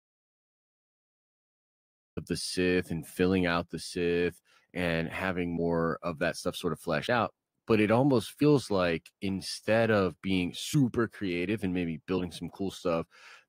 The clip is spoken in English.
interested of the Sith and filling out the Sith and having more of that stuff sort of fleshed out but it almost feels like instead of being super creative and maybe building some cool stuff